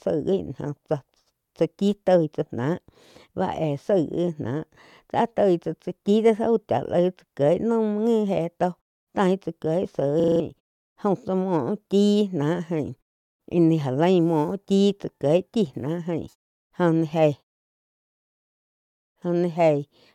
saíh gi oh no tsáh. Chá chi tói tsá náh báh éh zaíg gi náh áh toi tsa, tsá chi dó jaú chá laig chaá kieg naum muo ngi jé tó taín chá kieg sói jáin, jaum tsá muo úh chi náh jaín íh ni já lain múo úh chi tsá kieg chi ná jain óh jei, óh ni jei